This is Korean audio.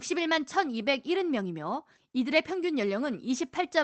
61만 1 2 7 1명이며 이들의 평균 연령은